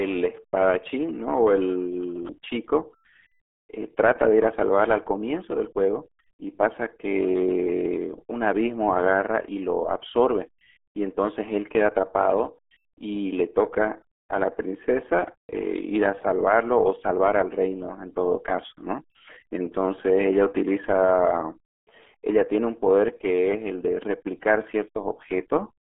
el espadachín, ¿no? O el chico eh, trata de ir a salvarla al comienzo del juego y pasa que un abismo agarra y lo absorbe. Y entonces él queda atrapado y le toca a la princesa eh, ir a salvarlo o salvar al reino en todo caso, ¿no? Entonces ella utiliza ella tiene un poder que es el de replicar ciertos objetos,